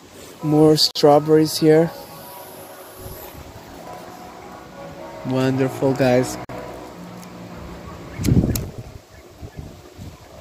More strawberries here. Wonderful, guys.